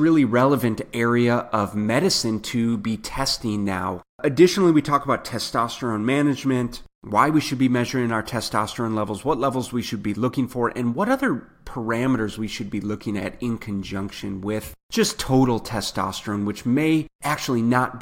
really relevant area of medicine to be testing now. Additionally, we talk about testosterone management, why we should be measuring our testosterone levels, what levels we should be looking for, and what other parameters we should be looking at in conjunction with just total testosterone, which may actually not